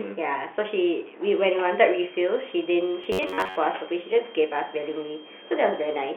ya so she we when we wanted refills she didn't she didn't ask us for to pay she just gave us willingly so that was very nice